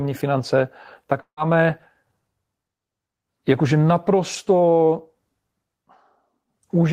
finance, tak máme jakože naprosto